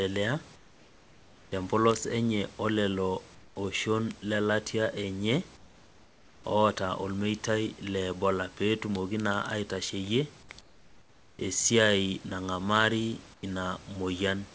aendelea siininye olelo oshon lelatia enye oota olmeitai le Ebola pee etumoki naa aitasheyie esiai nangamari ina moyian